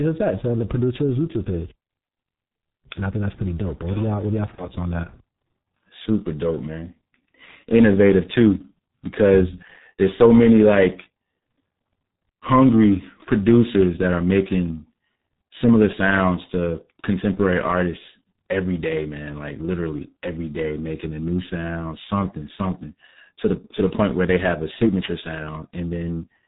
it's at. It's on the producer's YouTube page. And I think that's pretty dope. But what dope. are y'all what are y'all thoughts on that? Super dope, man. Innovative too, because there's so many like hungry producers that are making similar sounds to contemporary artists every day, man. Like literally every day, making a new sound, something, something to the to the point where they have a signature sound and then